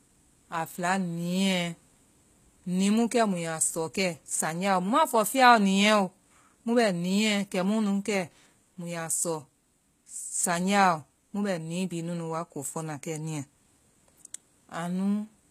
a fɛa niiɛ nii mu kɛ mu yaa sɔ kɛ sanjaa ɔ mu maa fɔ, fiyaa niiɛoo mu bɛ niiɛ kɛ mu munu kɛ bihi nunu woa kof ɔna kɛniye anu